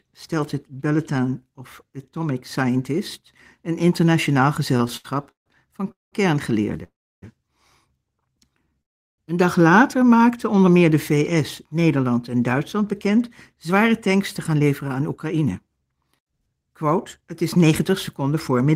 stelt het Bulletin of Atomic Scientist, een internationaal gezelschap van kerngeleerden. Een dag later maakte onder meer de VS, Nederland en Duitsland bekend zware tanks te gaan leveren aan Oekraïne. Quote, het is 90 seconden voor